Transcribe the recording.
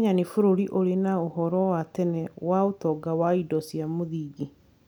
nĩ bũrũri ũrĩ na ũhoro wa tene wa ũtonga wa indo cia mũthingi.